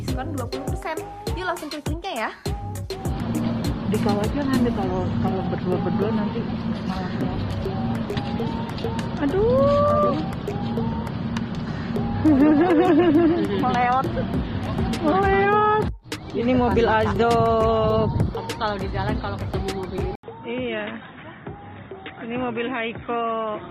diskon 20%. Yuk langsung klik linknya ya. Di nanti kalau kalau berdua-berdua nanti malah. Aduh. Melewat. Melewat. Ini mobil Azok. Aku kalau di jalan kalau ketemu mobil ini. Iya. Ini mobil Haiko.